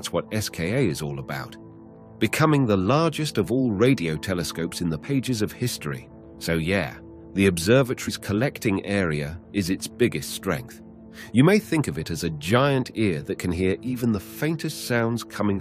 that's what SKA is all about becoming the largest of all radio telescopes in the pages of history. So, yeah, the observatory's collecting area is its biggest strength. You may think of it as a giant ear that can hear even the faintest sounds coming